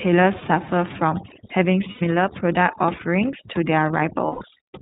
retailers suffer from having similar product offerings to their rivals